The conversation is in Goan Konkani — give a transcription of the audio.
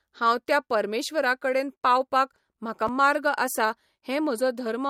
हांव त्या परमेश्वरा कडेन पावपाक म्हाका मार्ग आसा हें म्हजो धर्म